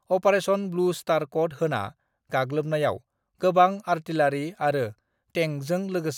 operation blue star कद होना गाग्लोबनायाव गोबां आरटिलारि आरो तेंकजों लोगोसे